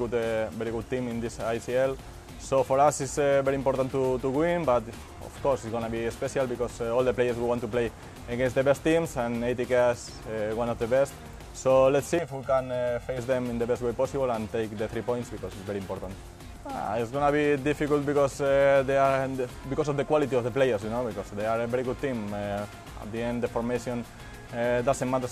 good uh, very good team in this ISL. So for us, it's uh, very important to, to win. But of course, it's gonna be special because uh, all the players we want to play against the best teams, and ATK is one of the best. So let's see if we can face them in the best way possible and take the three points because it's very important. it's gonna be difficult because they are because of the quality of the players, you know, because they are a very good team. At the end, the formation uh, doesn't matter